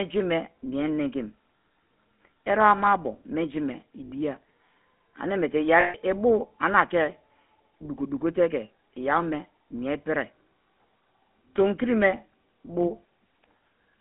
me̱ mie̱ nengim ere̱ bo ama-abo menji me ibiya ane miete yeri ibu anake dugo-dugo te̱ ke̱ iyawome̱ mie pirie. Tomikiri me bio